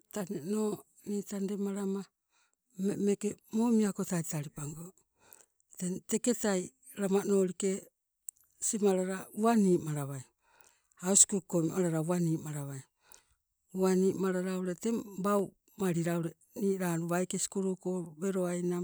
Taneno ni tandemalama ummeng meeke momiako talitali pango. Teng teketai lamanolike simalala uwani malawai hauskuk ko wemalala uwani malawai, uwani malala ule teng waumalila ule niiladu waike sukuluko welowainang